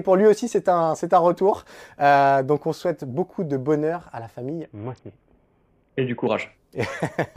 Pour lui aussi, c'est un, c'est un retour. Euh, donc on souhaite beaucoup de bonheur à la famille Mosny. Et du courage.